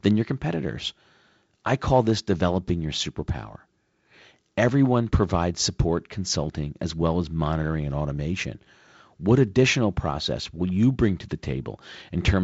than your competitors? I call this developing your superpower. Everyone provides support, consulting, as well as monitoring and automation. What additional process will you bring to the table in terms